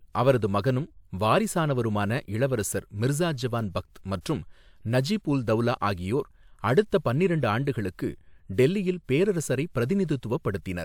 அவரது மகனும் வாரிசானவருமான இளவரசர் மிர்சா ஜவான் பக்த் மற்றும் நஜிப் உல் தௌலா ஆகியோர் அடுத்த பன்னிரெண்டு ஆண்டுகளுக்கு டெல்லியில் பேரரசரைப் பிரதிநிதித்துவப்படுத்தினர்.